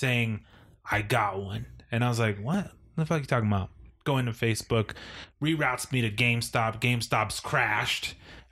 saying, I got one. And I was like, what? the fuck are you talking about? Going to Facebook reroutes me to GameStop. GameStop's crashed.